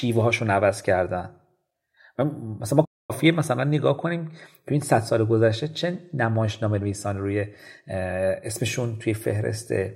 شیوه هاشون عوض کردن مثلا ما کافیه مثلا نگاه کنیم تو این صد سال گذشته چه نمایشنامه نویسان روی اسمشون توی فهرست